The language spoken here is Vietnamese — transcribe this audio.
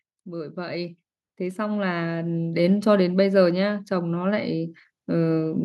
bởi vậy thế xong là đến cho đến bây giờ nhá chồng nó lại ờ,